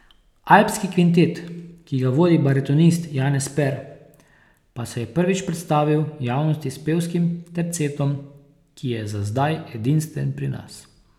Alpski kvintet, ki ga vodi baritonist Janez Per, pa se je prvič predstavil javnosti s pevskim tercetom, ki je za zdaj edinstven pri nas.